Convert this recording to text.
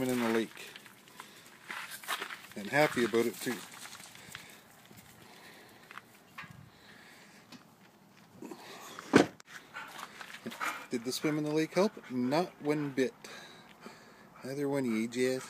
in the lake. And happy about it too. Did the swim in the lake help? Not one bit. Neither one of you, Jazz.